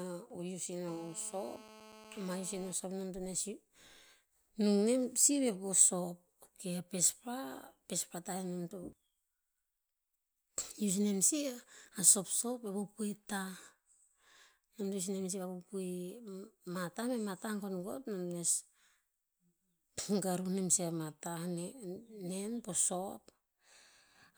o ius ino sop. Ma ius ino sop e nom to hes iu, nung nem sih ve po sop. Ok pespra, pespra tah enom to ius inem sih, a sopsop a pupui tah. Nom to ius inem sih pa pupui ma ta bea ma tah gotgot nom to nes garuh nem sih ama tah nen po sop.